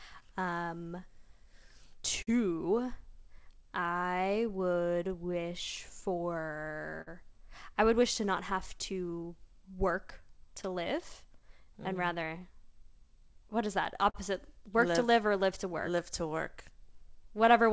Um, two, I would wish for. I would wish to not have to work to live mm. and rather. What is that? Opposite work live, to live or live to work? Live to work. Whatever